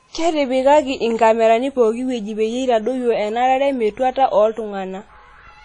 Ketipikaki inkamerani pooki wueji peyie itadoyio enarare metuata oo iltung'anak